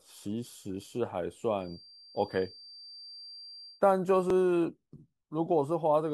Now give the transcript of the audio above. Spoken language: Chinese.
其实是还算 OK，但就是如果是花这